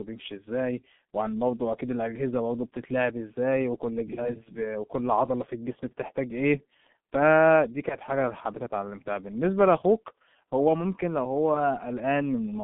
بيمشي ازاي وعن برضه اكيد الاجهزه برضه بتتلعب ازاي وكل جهاز ب... وكل عضله في الجسم بتحتاج ايه فدي كانت حاجه حبيت اتعلمتها بالنسبه لاخوك هو ممكن لو هو قلقان من